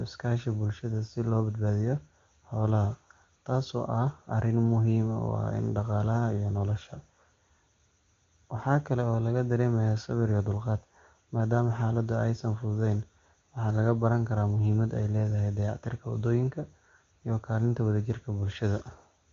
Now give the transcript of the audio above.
is kaashiga bulshada si loo badbaadiyo xoolaha, taasoo ah arrin muhiim u ah dhaqaalaha iyo noloshooda. Waxa kale oo laga dareemayaa sabir iyo dulqaad, maadaama xaaladdu aysan fududayn. Waxaa laga baran karaa muhiimada ay leedahay dayactirka wadooyinka iyo kaalinta wadajirka bulshada.